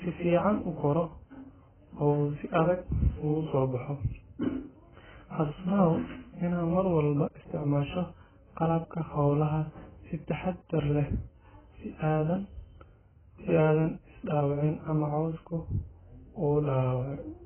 si fiican uu u koro oo uu si adag ugu soo baxo. Xusuusnow inaad mar walba isticmaasho qalabka howlaha si taxadar leh si aadan is dhaawicin ama cawska u dhaawicin.